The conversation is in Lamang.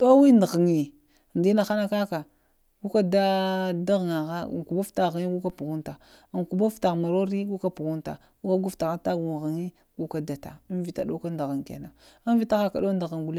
ɗowe da ghne da innaha nakaka goka da goro ghnava goka puhanta, ghfta da morore goka dadata, ŋ vita ɗowuka da ghne kenan, vita haka ɗowo da ghne